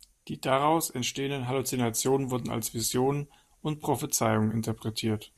Die daraus entstehenden Halluzinationen wurden als Visionen und Prophezeiungen interpretiert.